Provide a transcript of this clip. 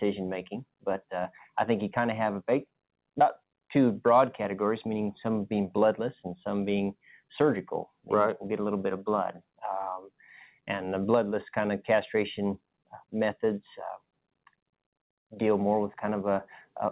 decision making. But uh, I think you kind of have about two broad categories, meaning some being bloodless and some being surgical. Right. We'll get a little bit of blood. Um, and the bloodless kind of castration uh, methods uh, deal more with kind of a, a,